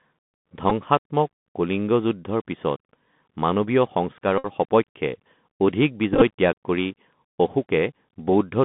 ধ্বংসাত্মক কলিংগ যুদ্ধৰ পিছত মানৱীয় সংস্কাৰৰ সপক্ষে অধিক বিজয় ত্যাগ কৰি অশোকে বৌদ্ধ